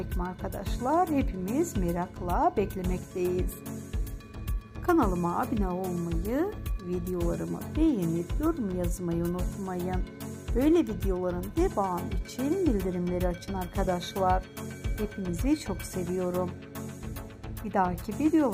mi arkadaşlar? Hepimiz merakla beklemekteyiz. Kanalıma abone olmayı, videolarımı beğenip yorum yazmayı unutmayın. Böyle videoların devamı için bildirimleri açın arkadaşlar. Hepinizi çok seviyorum. Bir dahaki